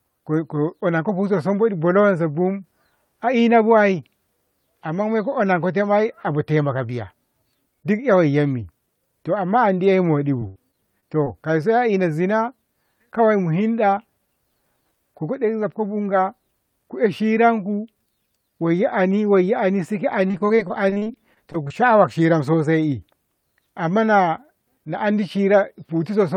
anako futti so sumboɗi bolo wansebu a inbu ai amma na onankote ma ataimaka biya dik awayyemmi to amma andi ei moɗibu to kauso a ina nzina kawai muhinda kogozai zafko bunga ku ei hirakun wayye ani wayye ani sike ani koi ke ani to kusha'awa hira sosai amma na na andi hira so futti sumboɗi